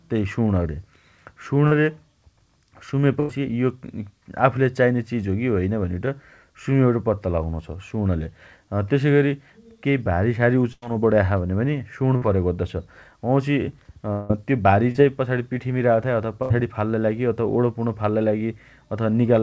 तेइ सुँणले । सुँणले सुमेपछि यो आफूलाई चाहिने चिज होकी होइन भनिबट सुमिबट पत्ता लाउनो छ सुँणले । तेसै अरि केइ भारीसारी उचाउनो पण्या छ भनेपनि सुँण प्रयोग अद्दो छ । वाउँछि त्यो भारी पछाणि पिठीमी राख्ताइ अथवा पछाणि फाल्लाइ लागि अथवा ओणोपुँणो फाल्लाई लागि अथवा निगाल्लाई